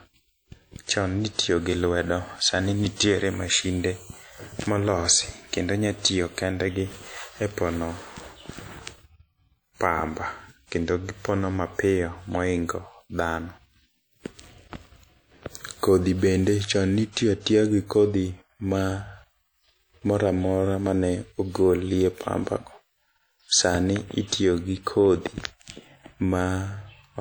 chon nitiyo gi lwedo sani ntie mashinde molosi kendo nya tiyo kendgi e pono pamba kendo gipono mapiyo moingo dhano. Kodhi bende chon nitiya tiya gi kodhi ma moramora mane ogolie pamba go . Sani itiyo gi kodhi ma